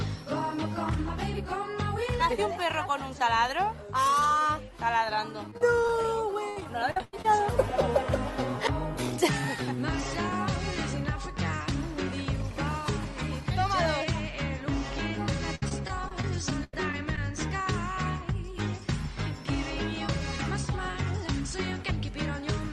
¿Nace un perro con un taladro? Ah, taladrando. No, güey. ¿No lo habías pillado?